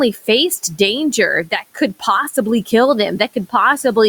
faced danger that could possibly kill them, that could possibly